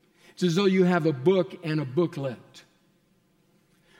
It's as though you have a book and a booklet.